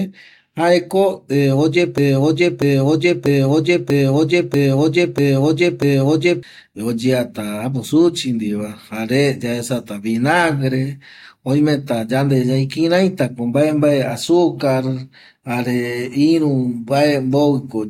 jaeko oyeporu oyeata sushi ndieva jare yaesata vinagre oimeta yande ñai kuiraitako mbae mbae azucar jare iru mbae mbovƚko